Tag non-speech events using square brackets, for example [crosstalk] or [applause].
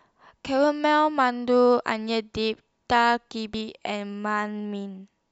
[unintelligible] Onion Dip Dak [unintelligible] and [unintelligible] MI